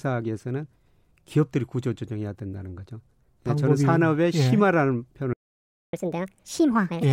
해소하기 위해서는 기업들이 구조조정해야 된다는 거죠. 방 네, 저는 산업의 예. 심화라는 표현을 쓴데요. 심화. 네, 예.